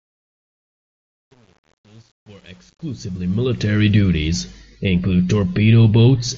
Similar vessels for exclusively military duties include torpedo boats